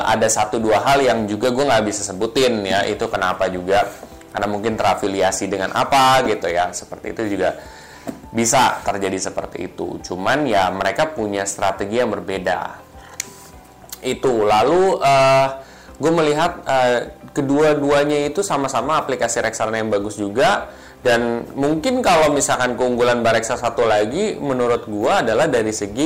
ada satu dua hal yang juga gue nggak bisa sebutin ya itu kenapa juga karena mungkin terafiliasi dengan apa gitu ya seperti itu juga bisa terjadi seperti itu cuman ya mereka punya strategi yang berbeda itu lalu uh, eh, gue melihat uh, kedua-duanya itu sama-sama aplikasi reksana yang bagus juga dan mungkin kalau misalkan keunggulan Bareksa satu lagi menurut gua adalah dari segi